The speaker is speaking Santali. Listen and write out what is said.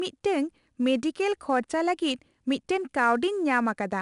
ᱢᱤᱫᱴᱟᱝ ᱢᱮᱰᱤᱠᱮᱞ ᱠᱷᱚᱨᱪᱟ ᱞᱟᱹᱜᱤᱫ ᱢᱤᱫᱴᱟᱝ ᱠᱟᱹᱣᱰᱤᱧ ᱧᱟᱢ ᱟᱠᱟᱫᱟ